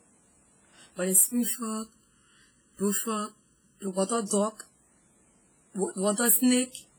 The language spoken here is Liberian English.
but ley spring frog bullfrog ley water duck ley water snake